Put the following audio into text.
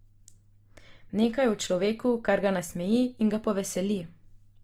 Nekaj je v človeku, kar ga nasmeji in ga poveseli.